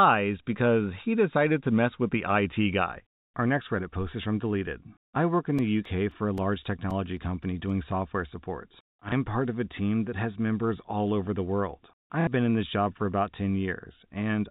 dies because he decided to mess with the IT guy. Our next Reddit post is from Deleted. I work in the UK for a large technology company doing software support. I'm part of a team that has members all over the world. I've been in this job for about 10 years, and